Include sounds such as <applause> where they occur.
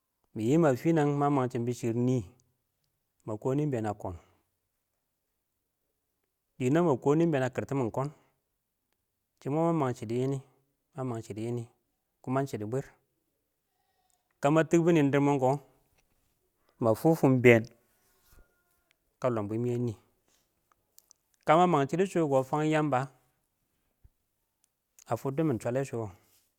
mɪ yɪ ma finang ma mang shɪm bɔ shɪrr nɪ, ma kʊ nɪ ing been a kʊn, <noise> dɪneng mɔkʊm nɪnɛng ə kirtimin kʊn, <noise> shɪ moma mang shɪdo yɛni mə məng shɪdɪ yɛ nɪng kʊmə ɪng shɪdo bwɪrrɪ <noise> kama tikbu nun dirrmin kʊ ma fufu ɪng bɛn <noise> kə loom bwɪm yɛ nɪ, kə ma mangim shiddɔ shukɔ fangɔ yamba ə fʊddʊmɪn chwɛllɛ shʊ wɪ